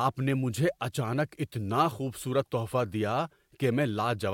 آپ نے مجھے اچانک اتنا خوبصورت تحفہ دیا کہ میں لا